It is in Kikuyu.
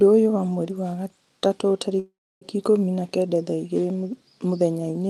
ũndũ ũyũ wa mweri wa gatatũ tarĩki ikũmi na kenda thaa igĩrĩ mũthenya